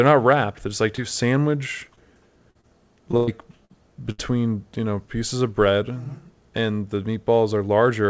not wrapped. They're just like two sandwich, like between you know pieces of bread, mm-hmm. and the meatballs are larger,